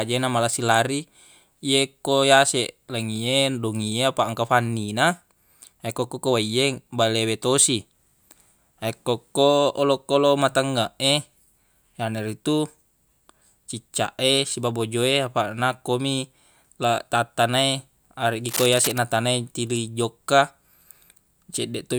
aje na malessi lari yekko yaseq langi e dongi e apa engka fanni na yakko ko ku wai e bale we tosi yakko ko olokoloq matengngeq e yanaritu ciccaq e siba bojo e afaq na ko mi la- tattana e areggi ko yasseq na tana e tili jokka cedde tomi